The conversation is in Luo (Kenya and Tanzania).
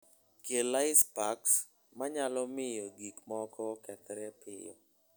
Kel ice packs ma nyalo miyo gik moko okethre piyo.